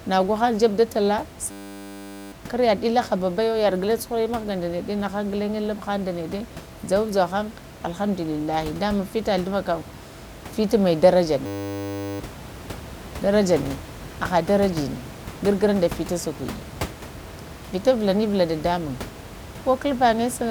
na go han jabe dun talla sasa kara ɗali haba-bayo tsuhava mghga da nəɗa, nahan ghulanə hub-han da naɗa jawu-jahan alhamduləllah da ma fita jhluma kam fətə mai daraja nə, daraja na haha darajini gar-gara da fita saƙuɗi, vita valanivula dadamŋm ko kalfa na